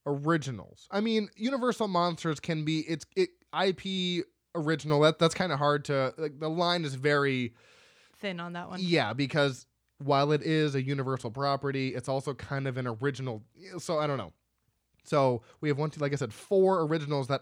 originals. I mean, Universal Monsters can be it's it IP original. That that's kind of hard to like. The line is very thin on that one. Yeah, because while it is a universal property, it's also kind of an original. So I don't know. So we have one, two, like I said, four originals that